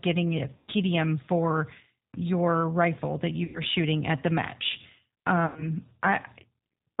getting a PDM for your rifle that you shooting at the match. Um, I,